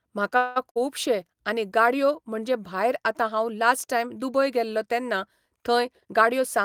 म्हाका खुबशें आनी गाडयो म्हणजें भायर आतां हांव लास्ट टायम दुबय गेल्लों तेन्ना थंय गाडयो